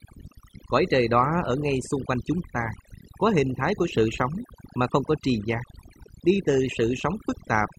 Cõi trời đó ở ngay xung quanh chúng ta, có hình thái của sự sống mà không có tri giác. Đi từ sự sống phức tạp